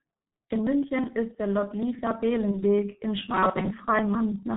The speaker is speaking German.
In München ist der "Lottlisa-Behling-Weg" in Schwabing-Freimann nach